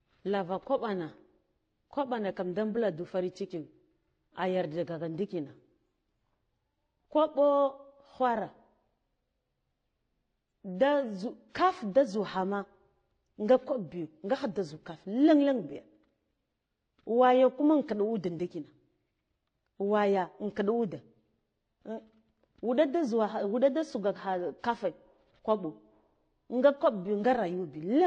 Lava kwaɓana kwaɓana nda ɓulandu tsino ki ayardaga ka ndikina koɓo khwara ndi zu kat ade zu khama nga kwab biyo nge kha di zukaf lengleng biya waya kuma inkiɗ ude ndi kina waye in kiɗ ude ah wuɗe da zuwalcha wuɗe da sukwalcha kafe kwaɓo nga kwab biyo nga rayuwa biyo